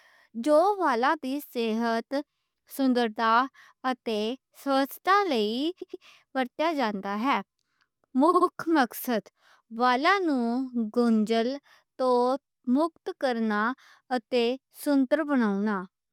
جو وال دی صحت، سوندَر اتے سواستھ لے بڑھان لئی۔ بہت مکھ مقصد، بالاں نوں گنجھل توں مکت کرنا اتے سندر بناؤنا۔